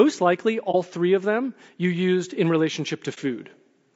Most likely, all three of them you used in relationship to food.